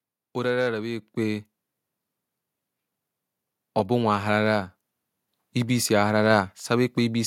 ora nta ara bhekpe, hobo unwe a bhaharara, ibiisi abhahara. Sa bhe ekpe ibiisi